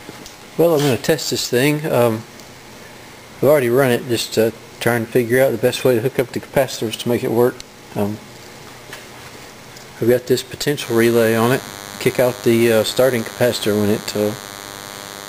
Well, I'm going to test this thing. Um, I've already run it, just uh, trying to figure out the best way to hook up the capacitors to make it work. Um, I've got this potential relay on it. Kick out the uh, starting capacitor when it uh,